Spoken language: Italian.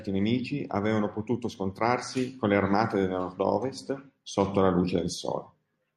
nemici avevano potuto scontrarsi con le armate del nord-ovest sotto la luce del sole.